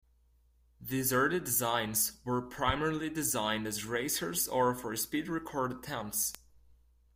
These early designs were primarily designed as racers or for speed record attempts.